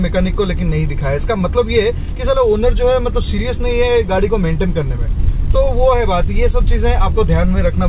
mechanic को लेकिन नहीं दिखाया इसका मतलब ये है कि चलो ओनर जो है मतलब सीरियस नहीं है गाड़ी को मेंटेन करने में तो वो है बात ये सब चीजें आपको ध्यान में रखना